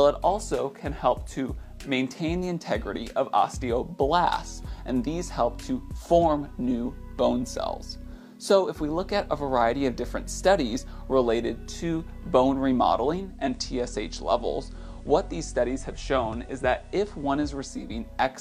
it also can help to maintain the integrity of osteoblasts, and these help to form new bone cells. So if we look at a variety of different studies related to bone remodeling and TSH levels, what these studies have shown is that if one is receiving